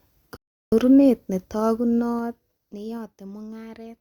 Kanyorunet netakunot, neyotee mugaret